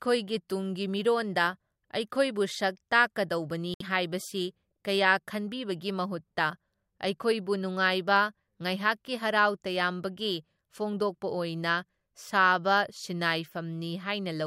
ꯑꯩꯈꯣꯏꯒꯤ ꯇꯨꯡꯒꯤ ꯃꯤꯔꯣꯟꯗ ꯑꯩꯈꯣꯏꯕꯨ ꯁꯛ ꯇꯥꯛꯀꯗꯧꯕꯅꯤ ꯍꯥꯏꯕꯁꯤ ꯀꯌꯥ ꯈꯟꯕꯤꯕꯒꯤ ꯃꯍꯨꯠꯇ ꯑꯩꯈꯣꯏꯕꯨ ꯅꯨꯡꯉꯥꯏꯕ ꯉꯥꯏꯍꯥꯛꯀꯤ ꯍꯔꯥꯎ ꯇꯌꯥꯝꯕꯒꯤ ꯐꯣꯡꯗꯣꯛꯄ ꯑꯣꯏꯅ ꯁꯥꯕ ꯁꯤꯟꯅꯥꯏꯐꯝꯅꯤ ꯍꯥꯏꯅ